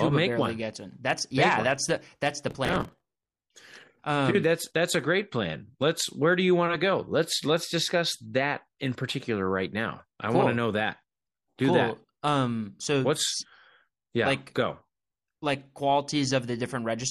Tuba make barely one. gets one. That's make yeah, one. that's the that's the plan. Um, Dude, that's that's a great plan. Let's where do you want to go? Let's let's discuss that in particular right now. I cool. want to know that. Do cool. that. Um so what's yeah, like go. Like qualities of the different